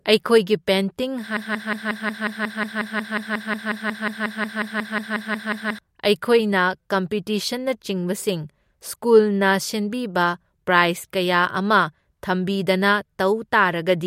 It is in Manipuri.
ꯑꯩꯈꯣꯏꯒꯤ ꯄꯦꯟꯇꯤꯡ ꯑꯩꯈꯣꯏꯅ ꯀꯝꯄꯤꯇꯤꯁꯟꯅꯆꯤꯡꯕꯁꯤꯡ ꯁ꯭ꯀꯨꯜꯅ ꯁꯤꯟꯕꯤꯕ ꯄ꯭ꯔꯥꯏꯁ ꯀꯌꯥ ꯑꯃ ꯊꯝꯕꯤꯗꯅ ꯇꯧ ꯇꯥꯔꯒꯗꯤ